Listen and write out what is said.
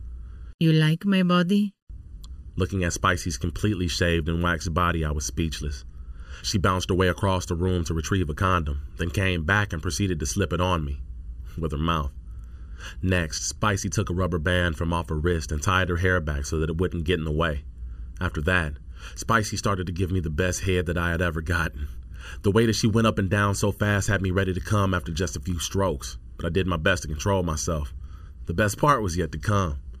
You like my body? Looking at Spicy's completely shaved and waxed body, I was speechless. She bounced away across the room to retrieve a condom, then came back and proceeded to slip it on me with her mouth. Next, Spicy took a rubber band from off her wrist and tied her hair back so that it wouldn't get in the way. After that, Spicy started to give me the best head that I had ever gotten. The way that she went up and down so fast had me ready to come after just a few strokes, but I did my best to control myself. The best part was yet to come.